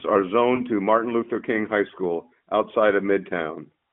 are zoned to Martin Luther King High School, outside of Midtown.